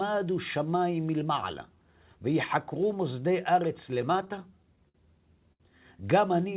יימדו שמיים מלמעלה ויחקרו מוסדי ארץ למטה, גם אני